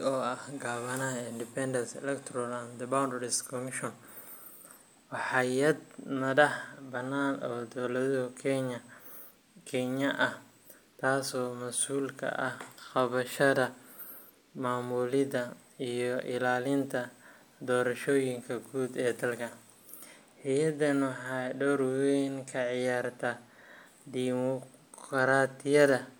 oo ah gaabanaha Independent Electoral and Boundaries Commission, waa hay’ad madax bannaan oo dowladda Kenya ah, taasoo mas’uul ka ah qabashada, maamulidda, iyo ilaalinta doorashooyinka guud ee dalka. Hay’addan waxay door weyn ka ciyaartaa dimuqraadiyadda